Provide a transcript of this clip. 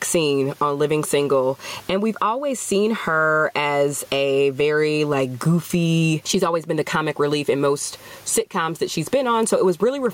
Maxine on Living Single, and we've always seen her as a very like goofy. She's always been the comic relief in most sitcoms that she's been on. So it was really